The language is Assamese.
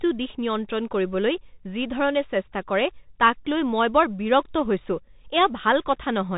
দিশ নিয়ন্ত্ৰণ কৰিবলৈ যি ধৰণে চেষ্টা কৰে তাক লৈ মই বৰ বিৰক্ত হৈছোঁ। এয়া ভাল কথা নহয়।